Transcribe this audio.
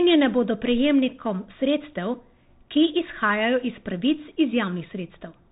Namenjene bodo prejemnikom sredstev, ki izhajajo iz pravic iz javnih sredstev.